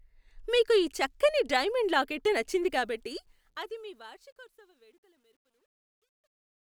మీకు ఈ చక్కని డైమండ్ లాకెట్టు నచ్చింది కాబట్టి, అది మీ వార్షికోత్సవ వేడుకల మెరుపును ఎంత పెంచుతుందో